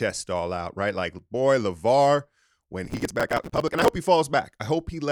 chest all out, right? Like, boy, LaVar, when he gets back out in the public, and I hope he falls back. I hope he